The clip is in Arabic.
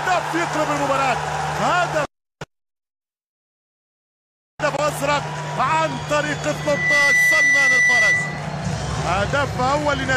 هدف يقلب المباراه هدف هدف ازرق عن طريق 13 سلمان الفرج هدف اول لنادي